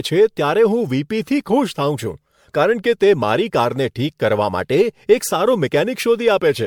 છે, ત્યારે હું વી.પી.થી ખુશ થાઉં છું, કારણ કે તે મારી કારને ઠીક કરવા માટે એક સારો મિકેનિક શોધી આપે છે.